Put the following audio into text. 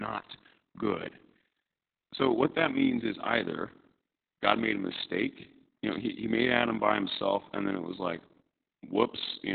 not good. So, what that means is either God made a mistake, you know, he, he made Adam by himself, and then it was like, whoops, you